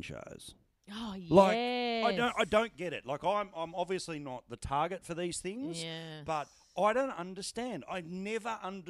shows. Oh yes. Like I don't I don't get it. Like I'm I'm obviously not the target for these things. Yeah. But I don't understand. I never